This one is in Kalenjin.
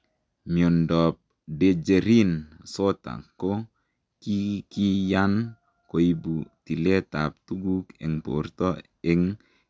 Miondoop dejerin sota ko kikiyaan koibuu tileet ap tuguk eng portoo eng